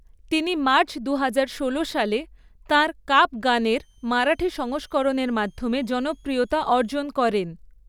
তিনি মার্চ দুহাজার ষোলো সালে তাঁর 'কাপ গান' এর মারাঠি সংস্করণের মাধ্যমে জনপ্রিয়তা অর্জন করেন।